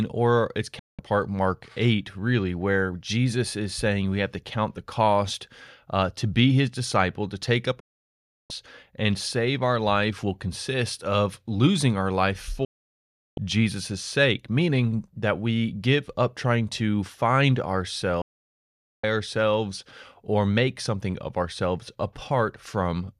or its counterpart, Mark 8, really, where Jesus is saying we have to count the cost uh, to be his disciple, to take up and save our life will consist of losing our life for Jesus' sake, meaning that we give up trying to find ourselves, ourselves, or make something of ourselves apart from